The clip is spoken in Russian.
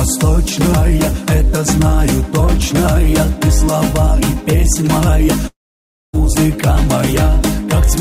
точно это знаю точно Я ты слова и песнь моя музыка моя Как